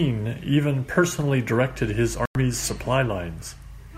Qin even personally directed his army's supply lines.